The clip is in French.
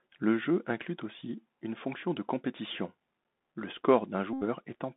Le jeu inclut aussi une fonction de compétition, le score d'un joueur étant